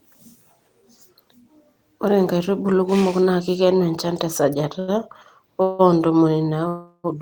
ore inkaitubulu kumok naa kikenu enchan te sajata oo ntomoni naudo